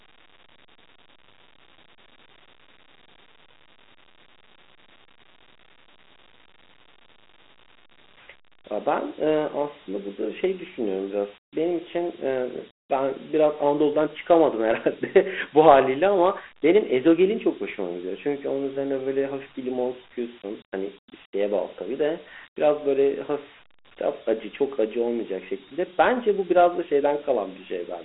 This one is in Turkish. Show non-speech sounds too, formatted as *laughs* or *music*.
Ya Ben e, aslında burada şey düşünüyorum biraz. Benim için e, ben biraz Anadolu'dan çıkamadım herhalde *laughs* bu haliyle ama benim ezogelin çok hoşuma gidiyor. Çünkü onun üzerine böyle hafif bir limon sıkıyorsun. Hani isteğe bağlı tabii de biraz böyle hafif biraz acı çok acı olmayacak şekilde. Bence bu biraz da şeyden kalan bir şey